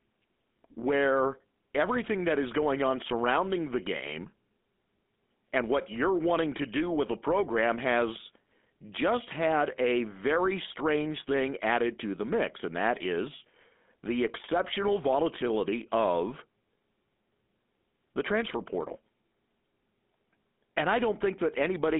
where everything that is going on surrounding the game and what you're wanting to do with a program has just had a very strange thing added to the mix, and that is the exceptional volatility of the transfer portal. And I don't think that anybody